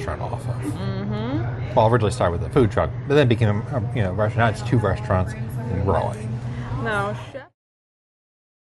off of. Mm-hmm. Well, originally started with a food truck, but then became a, you know restaurant. Now it's two restaurants growing. Now, Chef Kevin, who